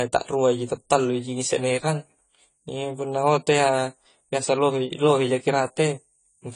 ai takrua ji ta tallu ji ngisse na erang injo punna oto iya biasa ohe-biasa lohe jaki rate nu